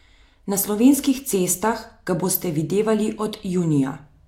Na slovenskih cestah ga boste videvali od junija.